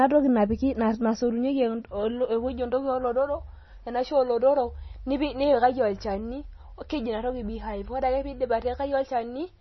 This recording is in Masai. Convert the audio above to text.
toi napiki entoki ewueji oolotorok. enaisho oolotorok, nipikaki olchani, keji ina toki beehive ore eka pee iidip atiikaki olchani